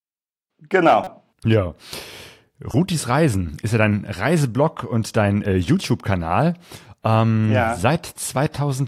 Genau. Ja. Rutis Reisen ist ja dein Reiseblog und dein äh, YouTube-Kanal. Ähm, ja. Seit